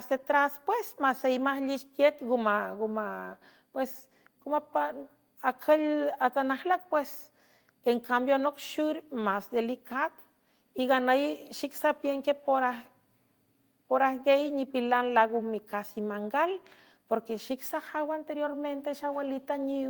detras pues masey majlich tiet ngngecülatan ajlüc pues encambia anoc xir más delicat y nganüy xic sapiün que porajgiey nipilan lago micasi mangael porque xic sajaw anteriormente xawalitaniw